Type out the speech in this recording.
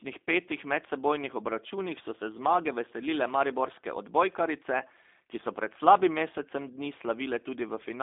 petih medsebojnih obračunih so se zmage veselile mariborske odbojkarice, ki so pred slabim mesecem dni slavile tudi v